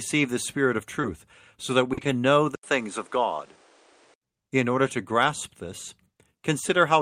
receive the Spirit of truth so that we can know the things of God. In order to grasp this, consider how